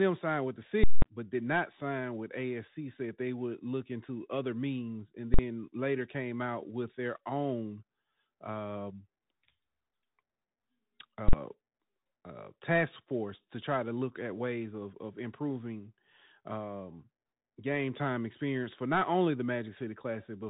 signed with the city, but did not sign with ASC. Said they would look into other means, and then later came out with their own um, uh, uh, task force to try to look at ways of of improving um, game time experience for not only the Magic City Classic, but